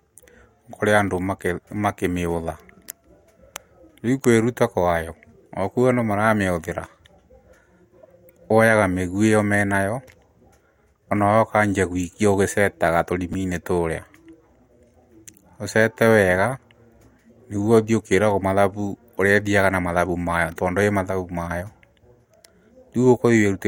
ũkore andũ makĩmĩũtha, rĩu kwĩruta kwayo, ũkuona maramĩhũthĩra, woyaga mĩguĩ ĩyo menayo, onawe ũkanjia guikia ũgecetaga tũrima-inĩ tũrĩa, ũcete wega nĩguo ũthiĩ ũkĩragwo mathabu ũrĩa ĩthiaga na mathabu mayo tondũ ĩ mathabu mayo, rĩu ũkũthiĩ wirutĩte